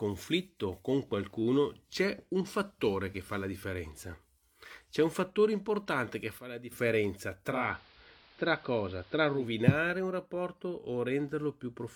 conflitto con qualcuno c'è un fattore che fa la differenza. C'è un fattore importante che fa la differenza tra, tra cosa? Tra rovinare un rapporto o renderlo più